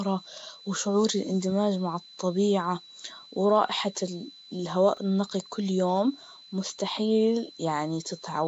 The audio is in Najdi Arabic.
وشعور الإندماج مع الطبيعة, ورائحة الهواء النقي كل يوم, مستحيل يعني تتعوض,